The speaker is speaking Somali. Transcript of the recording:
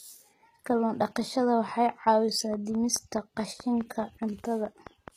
Kallun daqashada waxay caawisaa dhimista qashinka cuntada.